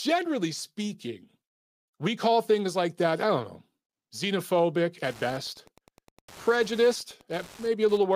generally speaking, we call things like that, I don't know, xenophobic at best, prejudiced at maybe a little